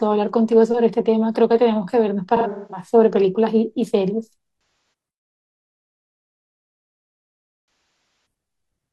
hablar contigo sobre este tema, creo que tenemos que vernos para hablar más sobre películas y, y series.